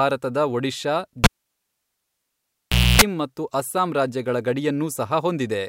ಭಾರತದ ಒಡಿಶಾ, ಸಿಕ್ಕಿಂ ಮತ್ತು ಅಸ್ಸಾಂ ರಾಜ್ಯಗಳ ಗಡಿಯನ್ನೂ ಸಹ ಹೊಂದಿದೆ.